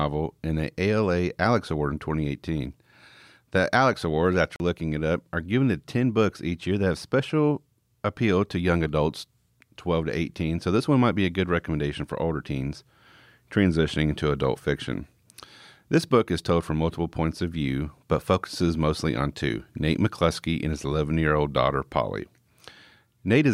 Novel and the ALA Alex Award in 2018. The Alex Awards, after looking it up, are given to 10 books each year that have special appeal to young adults 12 to 18, so this one might be a good recommendation for older teens transitioning into adult fiction. This book is told from multiple points of view, but focuses mostly on two Nate McCluskey and his 11 year old daughter, Polly. Nate is